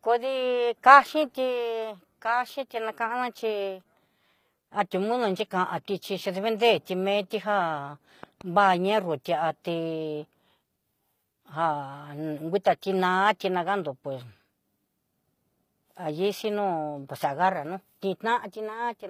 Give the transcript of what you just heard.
Kuadi ká xhití ka xhiti ná kana chí ati'ó mono xhikandi chí dé vendé xhi metijá vá ñierro tiati, jan kuta tiná ati nagandó pues ahi si no pues agarra nó tintantí natí